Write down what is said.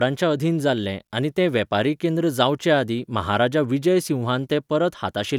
अधीन जाल्लें आनी तें वेपारी केंद्र जावचेआदींच महाराजा विजय सिंहान तें परत हाताशिल्लें.